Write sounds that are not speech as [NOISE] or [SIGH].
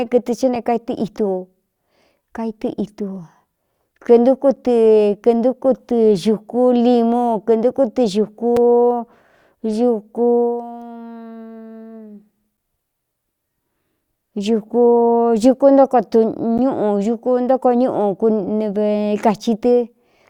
kɨtɨ hɨ ne kaitɨ itu u kaitɨ́ itu kɨntuku tɨ kɨntúkú tɨ xūkú limú kɨntukú tɨ [HESITATION] ñuku ntóko tuñúꞌu ñuku ntóko ñúꞌu knv kachi tɨ